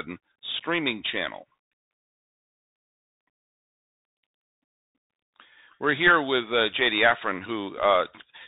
streaming channel. We're here with uh, JD Hafron, who, uh,